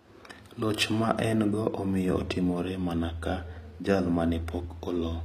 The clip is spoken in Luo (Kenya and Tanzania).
Loch ma en go omiyo otimore mana ka jal mane pok olo.